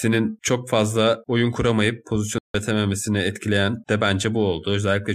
City'nin çok fazla oyun kuramayıp pozisyon üretememesini etkileyen de bence bu oldu. Özellikle